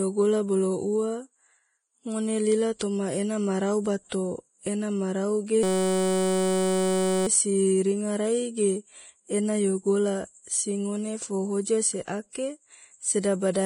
yo gola bolo ua ngone lila toma ena ma rau bato, ena ma rau ge si ringa rai ge ena yo gola, si ngone fo hoja se ake sedaba